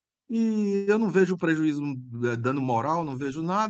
e eu não vejo prejuízo, eh, dano moral, não vejo nada,